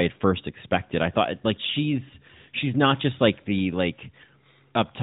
had first expected. I thought like she's she's not just like the like uptight